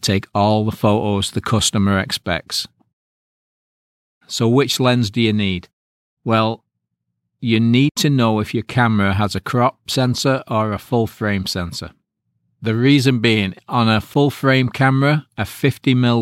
take all the photos the customer expects. So, which lens do you need? Well, you need to know if your camera has a crop sensor or a full frame sensor. The reason being, on a full frame camera, a 50mm